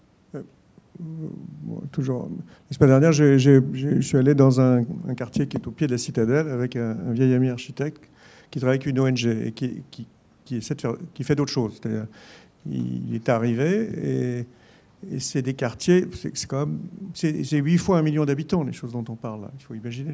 Euh, toujours. La dernière, je, suis allé dans un, quartier qui est au pied de la citadelle avec un, vieil ami architecte qui travaille avec une ONG et qui, qui essaie de faire, qui fait d'autres choses. C'est-à-dire, il est arrivé et c'est des quartiers, c'est quand même, c'est huit fois un million d'habitants, les choses dont on parle. Il faut imaginer